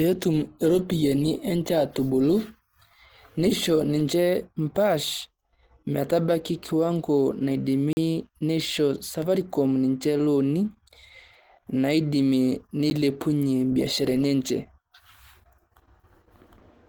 Pee etum irropiyiani enche aatubulu nisho ninche empaash. Metabaiki kiwango naidimi nisho safaricom ninche ilooni naidimie nilepunyie ibiasharani enye.